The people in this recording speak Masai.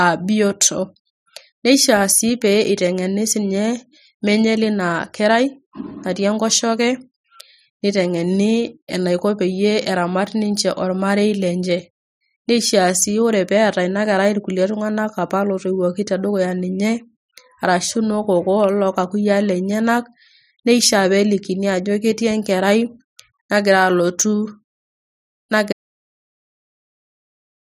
aa bioto. Neishiaa sii peitengeni sininye menye lina kerai natii enkoshoke, nitengeni enaiko pe eramat omarei lenche . Neishiaa sii paa teneeta ina kerai iltunganak apa lotoiwuoki tedukuya ninye arashu noo kokoo , arashu loo kakuyiaa lenyenak nishaa peelikini ajo ketii enkerai nagira alotu , nagira